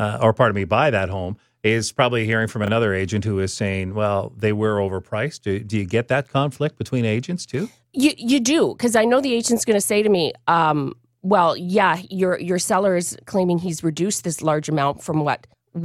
uh, or pardon me, buy that home, is probably hearing from another agent who is saying, well, they were overpriced. Do, do you get that conflict between agents too? You, you do, because I know the agent's going to say to me, um, well, yeah, your your seller is claiming he's reduced this large amount from what